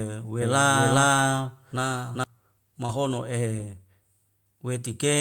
e wela na mahono e weti ke